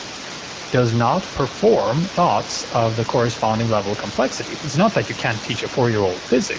does not perform thoughts of the corresponding level of complexity. It's not that you can't teach a four year old physics,